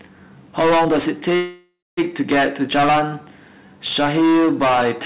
how long does it take to get to Jalan Shaer by